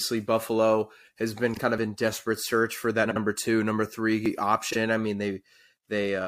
Buffalo has been kind of in desperate search for that number two, number three option. I mean they they uh,